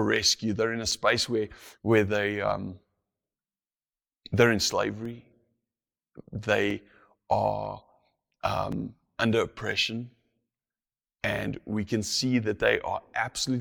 rescue. They're in a space where, where they, um, they're in slavery. They are um, under oppression. And we can see that they are absolutely